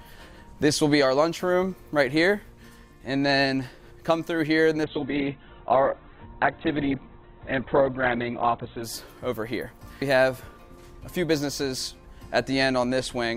This will be our lunchroom right here. And then come through here and this will be our activity and programming offices over here. We have a few businesses at the end on this wing.